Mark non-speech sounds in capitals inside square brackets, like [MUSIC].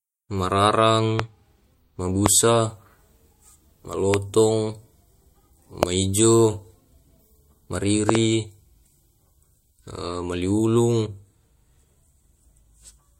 Mararang, mabusa, malotong, maijo, mariri, eh [HESITATION] maliulung [NOISE]